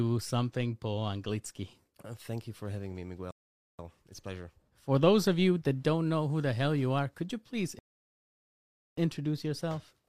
to Something Po Anglicki. Uh, thank you for having me, Miguel. It's a pleasure. For those of you that don't know who the hell you are, could you please introduce yourself?